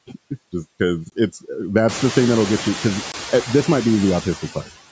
Just because it's that's the thing that'll get you because uh, this might be the autistic part,